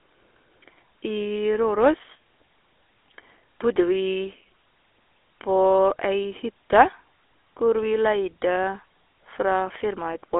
I Røros bodde vi på ei hytte, hvor vi leide fra firmaet